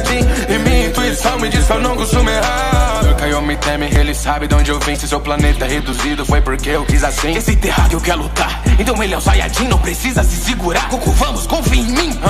E minha intuição me diz que eu não costumo errar. Caio me teme, ele sabe de onde eu vim. Se seu planeta é reduzido foi porque eu quis assim. Esse terráqueo quer lutar, então ele é o Saiyajin, não precisa se segurar. Goku, vamos, confia em mim.